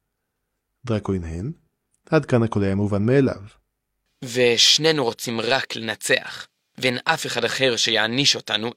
דרקו הנהן, עד כאן הכל היה מובן מאליו. ושנינו רוצים רק לנצח, ואין אף אחד אחר שיעניש אותנו